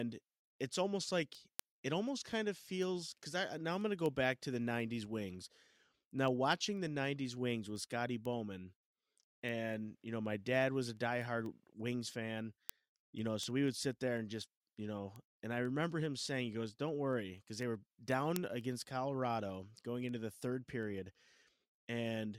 it's almost like it almost kind of feels because I now I'm going to go back to the '90s Wings. Now watching the '90s Wings with Scotty Bowman, and you know my dad was a diehard Wings fan, you know, so we would sit there and just you know, and I remember him saying, he goes, "Don't worry," because they were down against Colorado going into the third period, and